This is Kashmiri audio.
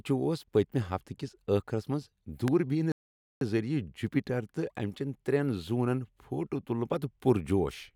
نیٚچو اوس پٔتمہ ہفتہٕ کس ٲخرس منٛز دوربینہٕ ذریعہ جُپِٹر تہٕ أمۍ چین ترین زونن فوٹو تلنہٕ پتہٕ پرجوش۔